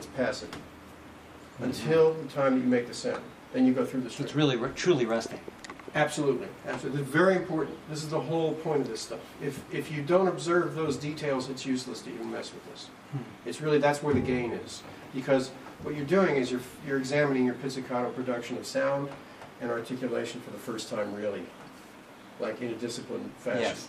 time that you make the sound. Then you go through the It's really, re truly resting. Absolutely, absolutely. They're very important. This is the whole point of this stuff. If if you don't observe those details, it's useless to even mess with this. Hmm. It's really that's where the gain is, because what you're doing is you're you're examining your pizzicato production of sound and articulation for the first time, really, like in a disciplined fashion. Yes.